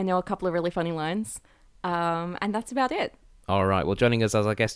know a couple of really funny lines, um, and that's about it. All right. Well, joining us as our guest